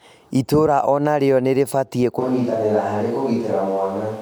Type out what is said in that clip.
Itura ona rĩo nĩ rĩbatiĩ kũnyitanĩra harĩ kũgitĩra mwana